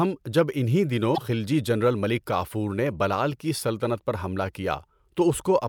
جب انہی دنوں خلجی جنرل ملک کافور نے بَلال کی سلطنت پر حملہ کیا تو اس کو